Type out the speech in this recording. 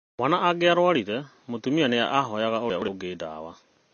Mwana angĩarwarire, mũtumia nĩahoyaga ũrĩa ũngĩ ndawa